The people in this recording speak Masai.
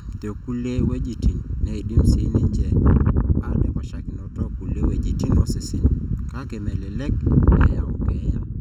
tekulie wuejitin neidim siininche adapashakinoto kulie wuejitin osesen, kake melelek iyau keeya.